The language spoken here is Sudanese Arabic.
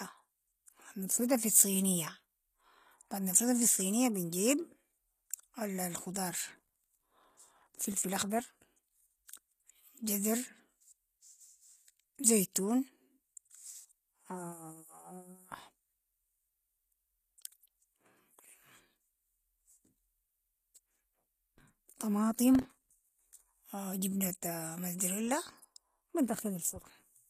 نفردها في الصينية، بعد نفردها في الصينية بنجيب الخضار، فلفل اخضر، جزر، زيتون، طماطم، جبنة متزريلا، بتدخلها الفرن.